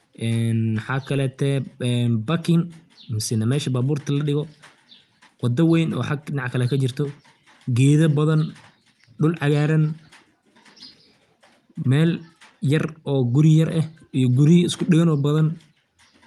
en waxa kalete parking mise meshi gaarida ladhigo, wada weyn oo xag dhinaca kale kajirto, geda badan dhul caagaran Mel yar oo guri yar eh iyo guriya isku dhegan oo badan,